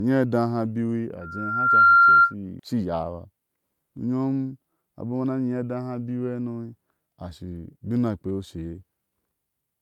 nyi ada sha abiwi a je a a haŋa ashi icer shi iyaa ba nyom abom a ni a nyii a da sha abiwi hano ashe u bin a kpea u she iye